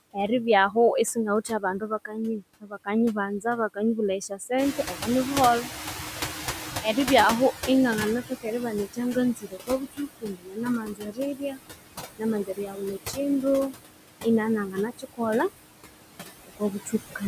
eribya ahu isigngawithe abandu abakanyibangya abakanyibulhaya esyo sente obi ni buholho eribya ahu inanginathoka eribana ekyanganzire okwa bithuku mbinya ngamanza erirya namanza eryaghulha ekindu inabya inanginakikolha okwa buthuku kandi